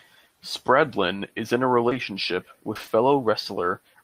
Spradlin is in a relationship with fellow wrestler